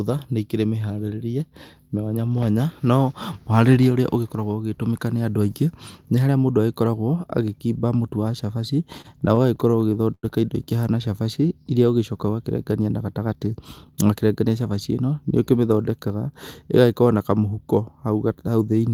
nĩ ikĩrĩ mĩharĩrĩrie mwanya mwanya no mũharĩrĩrie ũrĩa ũgĩkoragwo ũgĩtũmĩka nĩ andũ angĩ nĩ harĩa mũndũ agĩkoragwo agĩkimba mũtũ wa cabacina ũgagĩkorwo ũgĩthondeka indo ikĩhana cabaci irĩa ũgĩcokaga ũgakĩrengania na gatagatĩ na wakĩrengania cabaci ĩno nĩ ũkĩmithondekaga ĩgagĩkorwo na kamũhũko haũ haũthĩinĩ